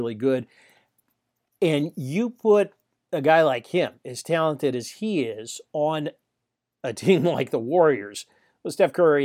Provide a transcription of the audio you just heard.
really good. And you put a guy like him, as talented as he is, on a team like the Warriors with Steph Curry